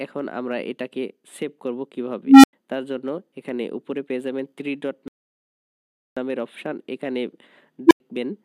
এখন আমরা এটাকে সেভ করব কিভাবে তার জন্য এখানে উপরে পেয়ে যাবেন থ্রি ডট নামের অপশান এখানে দেখবেন